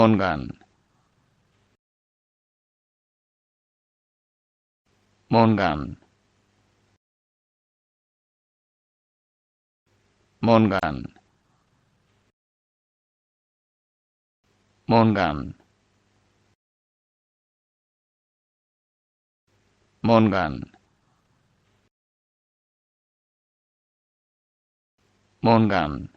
মন গান মন গান মন গান মন গান মন গান Mongan.